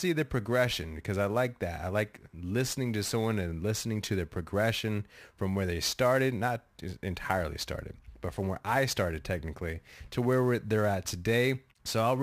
see the progression because I like that. I like listening to someone and listening to their progression from where they started, not entirely started, but from where I started technically to where they're at today so I'll